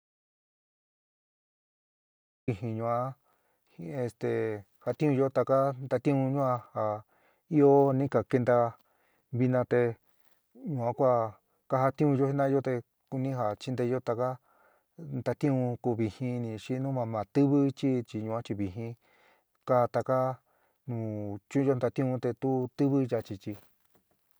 vɨjɨn yuan esté kuatiúnyo taka ntatiún yuan ja ɨó ni ka keenta vina te yuan kua kajatiunyo jina'ayo te kuni ja chintéyo taka ntatiun ku vɨjɨn ini xi nu ma ma tivɨ chi chi yuan chi vɨjɨn ka taka nu chu'unyo ntatiún te tu tivɨ yachi chiɨ.